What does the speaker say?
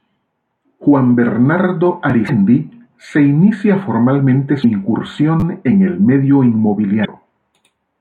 Juan Bernardo Arismendi, se inicia formalmente incursión en el medio inmobiliario.